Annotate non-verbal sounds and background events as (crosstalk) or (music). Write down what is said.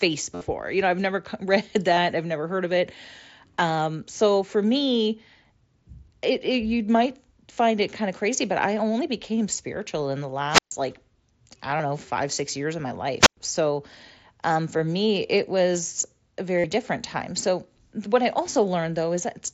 face before. You know, I've never (laughs) read that. I've never heard of it. Um, so for me, it, it you might find it kind of crazy, but I only became spiritual in the last like I don't know five six years of my life. So um, for me, it was a very different time. So what I also learned though is that